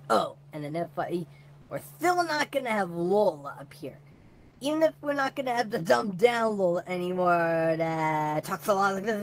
Oh, and an FI, we're still not gonna have Lola appear even if we're not gonna have to dumb down lol anymore uh, talk for a lot